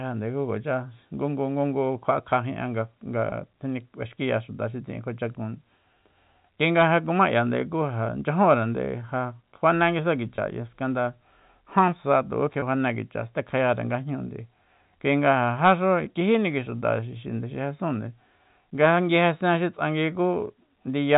nguijende ku kuacha ngungungungu kjua'akja jin'e nga b'exkiya xuta xi tjitsi'in kjua chakun kui nga ja kuma k'ia nde ku ja nchyajunrende ja fane nguisa kicha k'ia skanda jan sa kjifane kicha stekjayare nga jñúunde ayi kuinga ja jáxu kijíni kui xuta xi ja jesúnde nga ja nguije sen xi tsangui ku ndiya